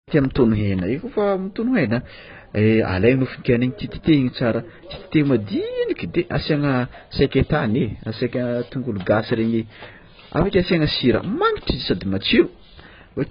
Tia mitôno hena io kôfa mitôno hena, alegny nofonkena igny tititehigny tsara tititehiny madiniky de asegna sakaitany e aseky a tongolo gasy regny, avekeo asiagna sira magnitry sady matsiro